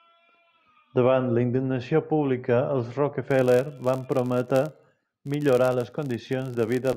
Davant la indignació pública, els Rockefeller van prometre millorar les condicions de vida